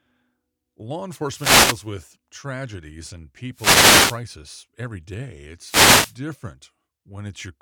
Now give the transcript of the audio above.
law enforcement deals with tragedies and people in crisis every day, it's different when it's your